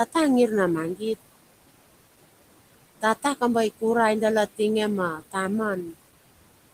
Tata a ngir na mangit, tata kamba ikurai dala tinge ma taman.